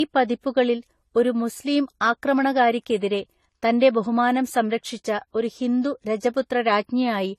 പതിപ്പുകളിൽ, ഒരു മുസ്ലീം ആക്രമണകാരിക്കെതിരെ തന്റെ ബഹുമാനം സംരക്ഷിച്ച ഒരു ഹിന്ദു രജപുത്ര രാജ്ഞിയായി